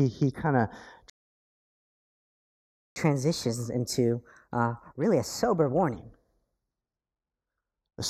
he kind of transitions into uh, really a sober warning. A